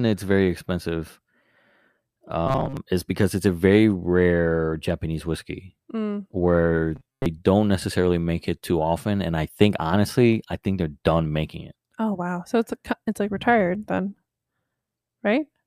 it's very expensive um, is because it's a very rare Japanese whiskey mm. where they don't necessarily make it too often. And I think, honestly, I think they're done making it. Oh, wow. So it's, a, it's like retired then, right?